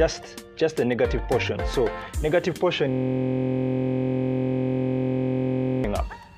just just the negative portion so negative portion going up